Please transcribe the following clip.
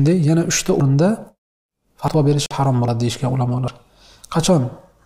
shunday yana uchta o'rinda fatvo berish harom bo'ladi deyishgan ulamolar qachon